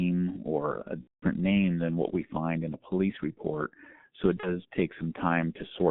name or a different name than what we find in a police report. So it does take some time to sort